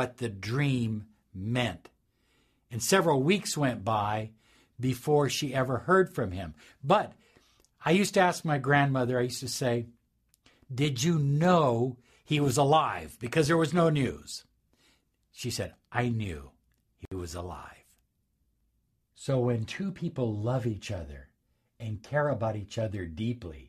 what the dream meant. And several weeks went by before she ever heard from him. But I used to ask my grandmother, I used to say, Did you know he was alive? Because there was no news. She said, I knew he was alive. So when two people love each other and care about each other deeply,